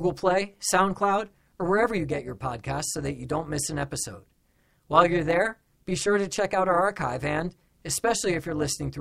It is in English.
Play, SoundCloud, or wherever you get your podcasts so that you don't miss an episode. While you're there, be sure to check out our archive and, especially if you're listening through